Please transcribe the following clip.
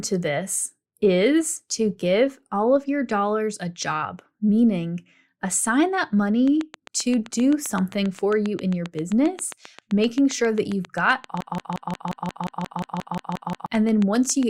to this is to give all of your dollars a job, meaning assign that money to do something for you in your business, making sure that you've got all And then once you